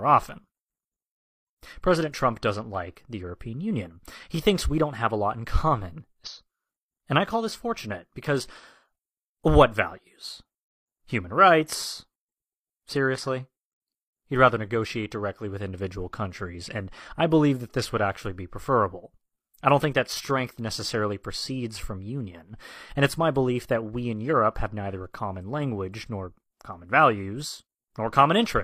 often. President Trump doesn't like the European Union. He thinks we don't have a lot in common, And I call this fortunate because what values? Human rights, Seriously? He'd rather negotiate directly with individual countries, and I believe that this would actually be preferable. I don't think that strength necessarily proceeds from union, and it's my belief that we in Europe have neither a common language, nor common values, nor common